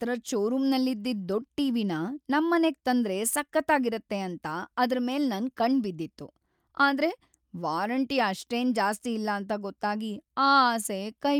ಹತ್ರದ್‌ ಷೋರೂಮಲ್ಲಿದ್ದಿದ್‌ ದೊಡ್ಡ್‌ ಟಿ.ವಿ.ನ ನಮ್ಮನೆಗ್ ತಂದ್ರೆ ಸಖತ್ತಾಗಿರತ್ತೆ ಅಂತ ಅದ್ರ್‌ ಮೇಲ್‌ ನನ್‌ ಕಣ್ಣ್‌ ಬಿದ್ದಿತ್ತು‌, ಆದ್ರೆ ವಾರಂಟಿ ಅಷ್ಟೇನ್‌ ಜಾಸ್ತಿ ಇಲ್ಲ ಅಂತ ಗೊತ್ತಾಗಿ ಆ ಆಸೆ